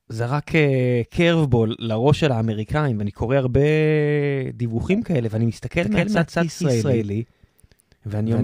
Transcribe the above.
זרק קרבבול לראש של האמריקאים, ואני קורא הרבה דיווחים כאלה, ואני מסתכל מהצד כישראלי, ואני